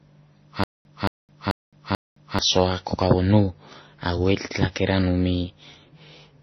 soa ko ka vono, evoi t'lakiran mi